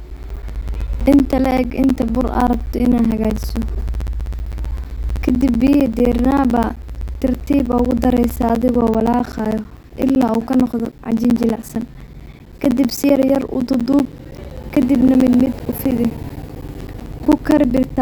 inta laeg inta bur arabto inadh xagajiso, kadhib biyixi dhiranaa ba tirtib ogudhareysaa adhigo walaqayoo ila u kanogdho cadhin jilicsan, kadhib si yaryar u duudob kadibka mid mid ufidh, kukarii bir